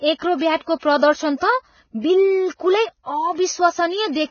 एक्रोब्याटको प्रदर्शन त बिल्कुलै अविश्वसनीय